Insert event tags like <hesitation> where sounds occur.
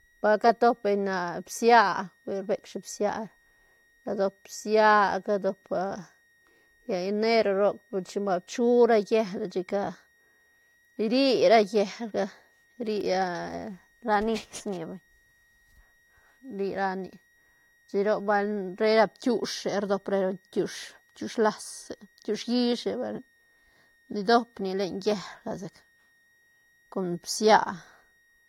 Ba catop beñ na bsia rbec shi bsia cadop bsia cadop <hesitation> lla enero roc chin ba chu ra llel chica ri ra llelga ria <hesitation> ra niz nia vay ri ra nic chic roc bal re ra bkiushe rdop ra beñ bkiush lase bkiush yise vay dop nic len llel sec con bsia